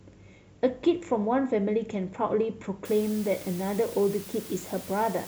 a kid from one family can proudly proclaim that another older kid is her brother